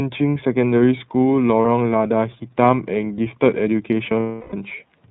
Ching Secondary School Lorong Lada Hitam and Gifted Education Branch